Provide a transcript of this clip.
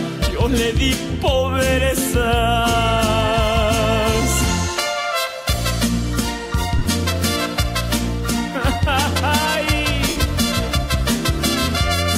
yo le di pobreza.